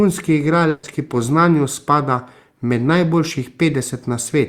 vrhunski igralec, ki po znanju spada med najboljših petdeset na svetu.